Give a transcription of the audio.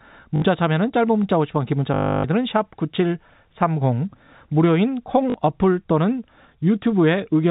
문자 참여는 짧은 문자 50원, 긴 문자 드는 샵 9730 무료인 콩 어플 또는 유튜브에 의견